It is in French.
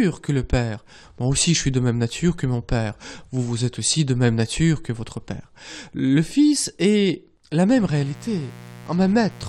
que le Père. Moi aussi je suis de même nature que mon Père, vous vous êtes aussi de même nature que votre Père. Le Fils est la même réalité, en même être